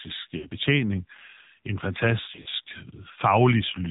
betjening, en fantastisk faglig